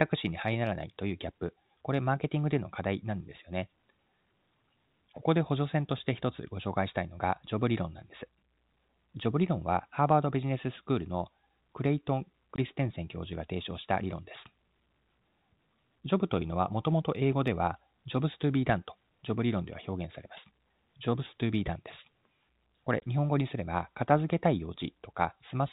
択肢に入らないというギャップ、これマーケティングでの課題なんですよね。ここで補助線として一つご紹介したいのが、ジョブ理論なんです。ジョブ理論は、ハーバードビジネススクールのクレイトン・クリステンセン教授が提唱した理論です。ジョブというのはもともと英語ではジョブストゥビーダンとジョブ理論では表現されます。ジョブストゥビーダンです。これ日本語にすれば片付けたい用事とか済ませ